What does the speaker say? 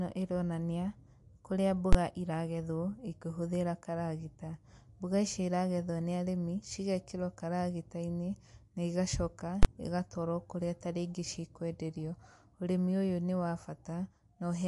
ĩronania, kũrĩa mboga iragethwo, ikĩhũthĩra karagita. Mboga ici iragethwo nĩ arĩmi, cigekĩrwo karagita-inĩ, na igacoka igatwarwo kũrĩa tarĩngĩ cikwenderio. Ũrĩmi ũyũ nĩ wa bata, na